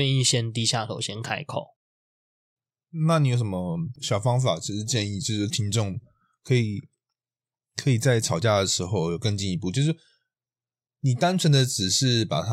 意先低下头先开口。那你有什么小方法？其实建议就是听众可以可以在吵架的时候有更进一步，就是你单纯的只是把